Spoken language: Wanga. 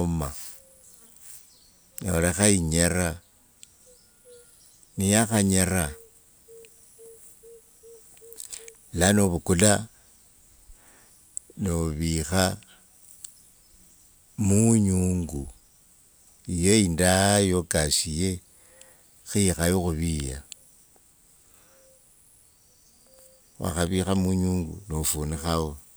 nolakha inyira, niyakha nyira lano ovukula novikha munyungu, yiyo indaayi yokasiye khe ikhaye khuviya, niwakhavikha munyungu nofunikhao